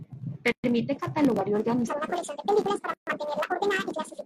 Permite catalogar y organizar una colección de películas para mantenerla ordenada y clasificada.